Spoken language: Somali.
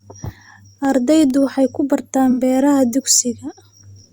Ardaydu waxay ku bartaan beeraha dugsiga.